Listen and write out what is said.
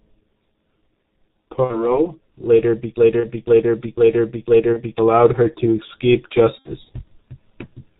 Poirot later became allowed her to escape justice.